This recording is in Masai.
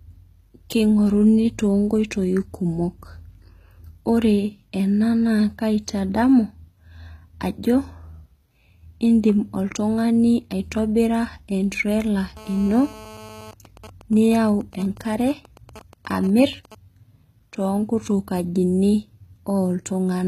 keing'oruni too nkoitoi kumok. Ore ena naa kaitadamu ajo idim oltung'ani aitobira entrela ino niyau enkare amir toonkukajini oo iltung'ana.